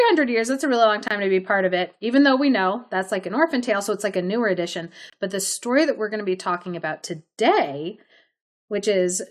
300 years. That's a really long time to be part of it, even though we know that's like an orphan tale, so it's like a newer edition. But the story that we're going to be talking about today, which is